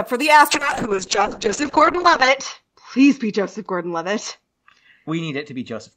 for the astronaut who is jo- Joseph Gordon Levitt. Please be Joseph Gordon Levitt. We need it to be Joseph